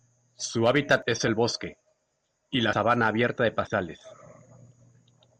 Su hábitat es el bosque, y la sabana abierta de pastizales.